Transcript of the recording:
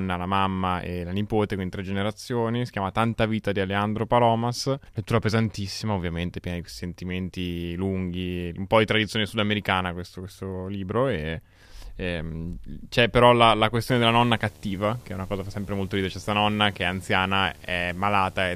la mamma e la nipote, quindi tre generazioni, si chiama Tanta vita di Alejandro Palomas, lettura pesantissima ovviamente, piena di sentimenti lunghi, un po' di tradizione sudamericana questo, questo libro e ehm, c'è però la, la, questione della nonna cattiva, che è una cosa che fa sempre molto ridere. C'è questa nonna che è anziana, è malata ed